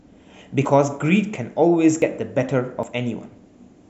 because greed can always get the better of anyone